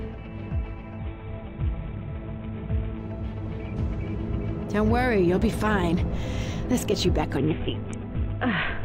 worry, you'll be fine. Let's get you back on your feet.